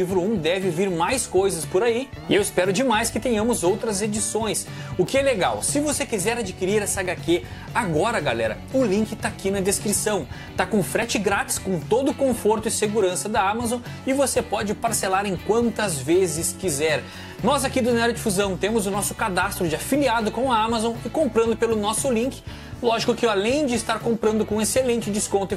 livro 1, um, deve vir mais coisas por aí. E eu espero demais que tenhamos outras edições. O que é legal, se você quiser adquirir essa HQ agora, galera, o link está aqui na descrição. Tá com frete grátis, com todo o conforto e segurança da Amazon e você pode parcelar em quantas vezes quiser. Nós aqui do Nerd Fusão temos o nosso cadastro de afiliado com a Amazon e comprando pelo nosso link Lógico que além de estar comprando com excelente desconto e